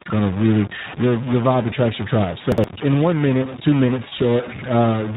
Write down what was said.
gonna really your your vibe attracts your tribe. So in one minute, two minutes short, uh, give